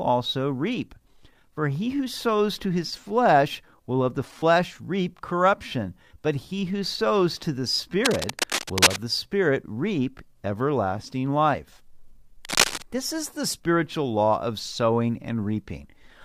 also reap. For he who sows to his flesh will of the flesh reap corruption, but he who sows to the Spirit will of the Spirit reap everlasting life. This is the spiritual law of sowing and reaping.